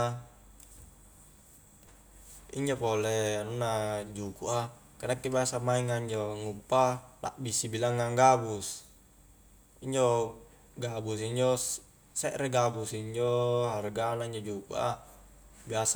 injo pole anunna juku' a ka nakke biasa mainga injo nguppa lakbi sibilangngang gabus injo gabus injo sekre gabus injo harga na injo juku' a biasa